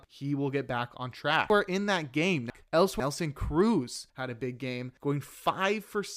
He will get back on track. Elsewhere in that game, Nelson Cruz had a big game, going five for